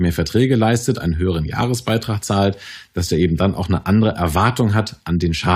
mehr Verträge leistet, einen höheren Jahresbeitrag zahlt, dass der eben dann auch eine andere Erwartung hat an den